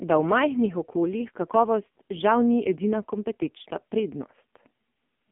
da v majhnih okoljih kakovost žal ni edina kompetenčna prednost.